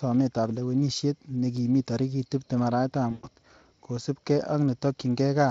sometab lewenisiet nekimi tarigit tibtem arawetab mut, kosiibge ak netokyinge gaa